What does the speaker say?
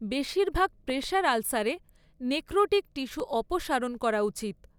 বেশিরভাগ প্রেশার আলসারে necrotic tissue অপসারণ করা উচিত।